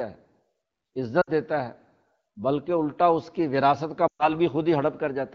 کیا ہے عزت دیتا ہے بلکہ الٹا اس کی وراثت کا مال بھی خود ہی ہڑپ کر جاتا